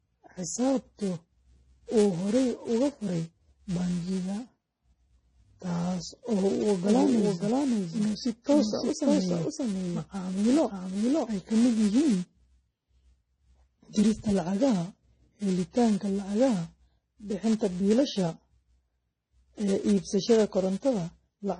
xisaabta uu horey uga furay bangiga, taas oo u oggolaaneysa inuu si toos ah u sameeyo macaamilo ay ka mid yihiin dirista lacagaha, helitaanka lacagaha, bixinta biilasha, iibsashada korontada,